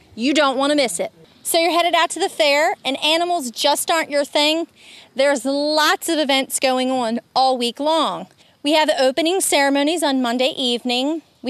You don't want to miss it. So you're headed out to the fair, and animals just aren't your thing. There's lots of events going on all week long. We have the opening ceremonies on Monday evening. We